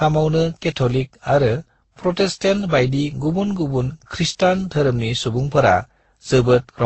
आसामावनो केथ'लिक आरो प्रटेस्टेन्ट बायदि गुबुन गुबुन खृस्टान धोरोमनि सुबुंफोरा जोबोद